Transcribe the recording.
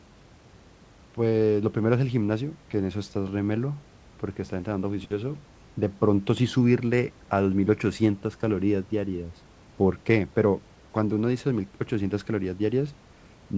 Pues lo primero es el gimnasio, que en eso estás remelo, porque estás entrenando juicioso. De pronto sí subirle a 2.800 calorías diarias. ¿Por qué? Pero cuando uno dice 2.800 calorías diarias, no